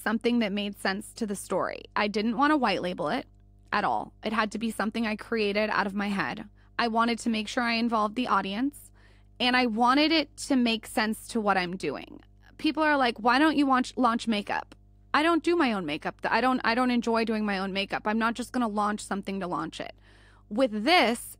something that made sense to the story. I didn't want to white label it at all. It had to be something I created out of my head. I wanted to make sure I involved the audience and I wanted it to make sense to what I'm doing. People are like, "Why don't you launch launch makeup?" I don't do my own makeup. I don't I don't enjoy doing my own makeup. I'm not just going to launch something to launch it. With this,